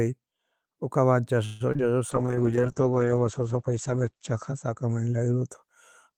उका बात जसो जसो समय गुझरतो गयो अशोचो पैसा में अच्छा ख़सा कमही रोता।